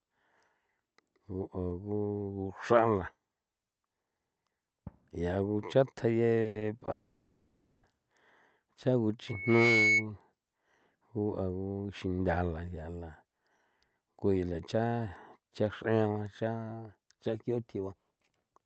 ngu ngu xrala ya ngu cha tjayee para cha guchijno gu a guxinthala yala ku ya la cha cha xreba cha cha jio thiba.